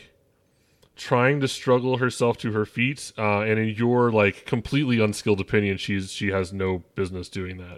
trying to struggle herself to her feet uh, and in your like completely unskilled opinion she's she has no business doing